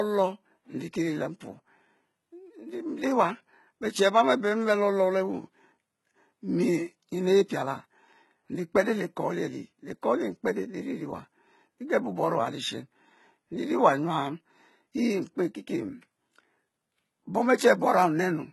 belolo, nrikiri le mpuo, nri ewa beche abami abeh bene belolo lewu, mi nyen ipiala nri kpelo liko elie'lie, li'ko ali mkpedo liri'ri ewa, lige bubou ewa lishe, li iri wa nyuam, yi yi mkpe kiki bom beche bowa onem,